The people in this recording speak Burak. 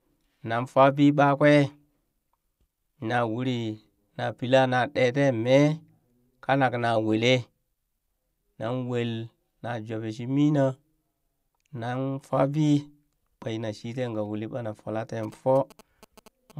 nan faabii ɓakwee na uri na pila na ɗee teen mee kanak na wulee nan wel na jobee shii miina nan faa bii ɓana yi na shii teen ka uli ɓana fola teen foo,